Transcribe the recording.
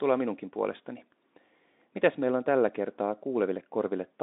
minunkin puolestani. Mitäs meillä on tällä kertaa kuuleville korville